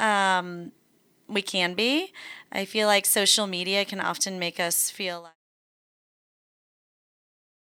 Um, we can be. I feel like social media can often make us feel like um,